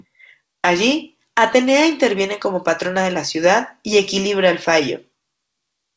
Allí, Atenea interviene como patrona de la ciudad y equilibra el fallo.